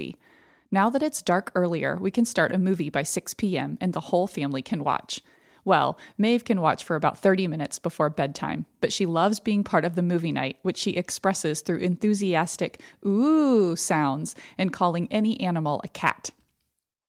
Now that it's dark earlier, we can start a movie by 6 p.m. and the whole family can watch. Well, Maeve can watch for about 30 minutes before bedtime, but she loves being part of the movie night, which she expresses through enthusiastic ooh sounds and calling any animal a cat.